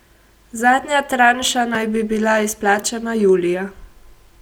Zadnja tranša naj bi bila izplačana julija.